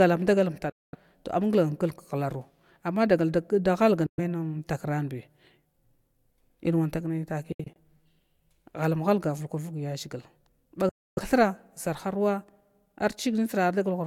gal amda gal umtada, to am glgan glag khraru da hlgn ma nna takranbi, ihwantagne taki hala halga vulkur vulg yaʒhigla bagabagk thura archinitra ardaga